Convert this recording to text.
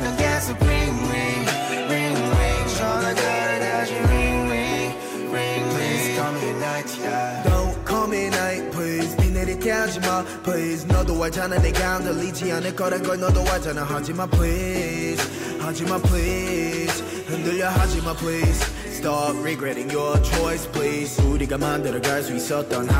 n i yeah Don't call me night, please 비 내리게 하지마, please 너도 알잖아 내가 흔들리지 않을 거란 걸 너도 알잖아 하지마, please 하지마, please 흔들려 하지마, please Stop regretting your choice please 우리가 만들어갈 수 있었던